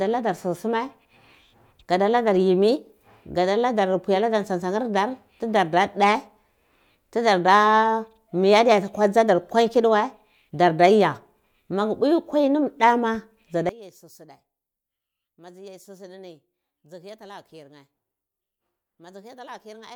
lador sursuma gadaladar yimmi gada ladar pwi alador bsoma tsomur dor tudardar dhe ku dar